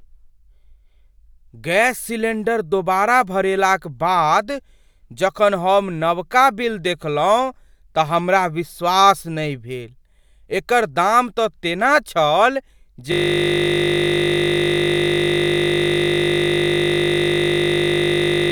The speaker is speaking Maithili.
गैस सिलेण्डर दोबारा भरेलाक बाद जखन हम नवका बिल देखलहुँ त हमरा विश्वास नहि भेल । एकर दाम तँ तेना छल